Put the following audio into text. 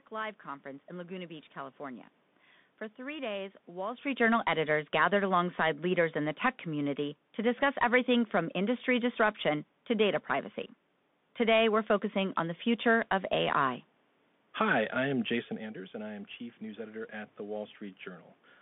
Live conference in Laguna Beach, California. For three days, Wall Street Journal editors gathered alongside leaders in the tech community to discuss everything from industry disruption to data privacy. Today, we're focusing on the future of AI. Hi, I am Jason Anders, and I am Chief News Editor at The Wall Street Journal.